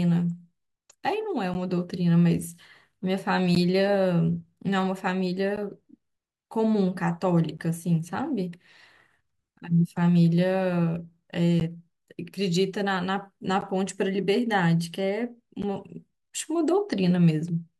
Aí não é uma doutrina, mas minha família não é uma família comum católica, assim, sabe? A minha família é, acredita na, na, na ponte para a liberdade, que é uma, acho que uma doutrina mesmo.